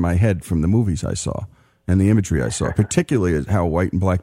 my head from the movies I saw and the imagery I saw, particularly how white and black